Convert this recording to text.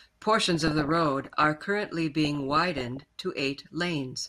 Portions of the road are currently being widened to eight lanes.